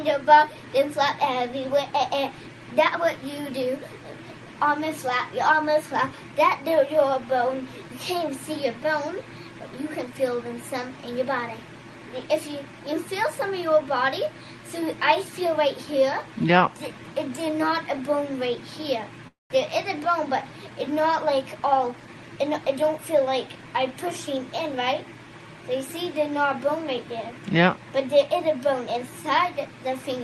your bone, then flap everywhere. Eh, eh. That what you do. Almost flap, you almost flap. That there your bone. You can't even see your bone, but you can feel them some in your body. If you you feel some of your body, so I feel right here. Yeah. It, it did not a bone right here. There is a bone, but it's not like all. It, it don't feel like I'm pushing in, right? They see the not bone right there. Yeah. But there is a bone inside the, thing, finger,